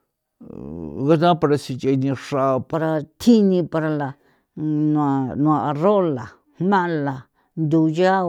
gada para sinch'e nchi xra para thjini para la nua nua arrola jna la nduyao